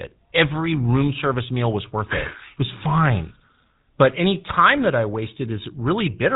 it. Every room service meal was worth it. It was fine. But any time that I wasted is really bitter